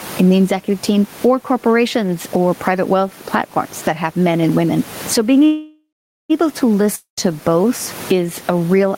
in the executive team or corporations or private wealth platforms that have men and women. So being able to listen to both is a real